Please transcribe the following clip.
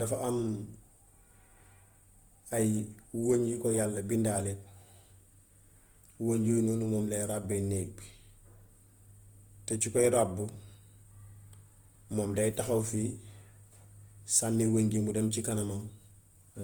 dafa am ay wëñ yu ko yàlla bindaale. Wëñ yooyu moom lay ràbbee néeg bi, te cu koy ràbb, moom day taxaw fii sànni wëñ gi mu dem ci kanamam,